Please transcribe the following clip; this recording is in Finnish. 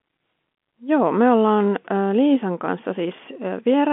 Joo, me ollaan Liisan kanssa siis vierailtu